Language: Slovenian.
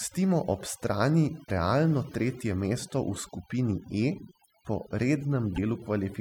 Pustimo ob strani realno tretje mesto v skupini E po rednem delu